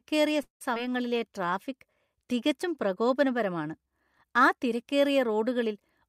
തിരക്കേറിയ സമയങ്ങളിലെ ട്രാഫിക് തികച്ചും പ്രകോപനപരമാണ്. ആ തിരക്കേറിയ റോഡുകളിൽ